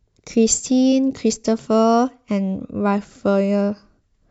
Christeen Kristoffer and Rafael